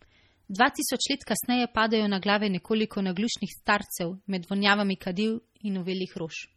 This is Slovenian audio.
Dva tisoč let kasneje padajo na glave nekoliko naglušnih starcev, med vonjavami kadil in uvelih rož.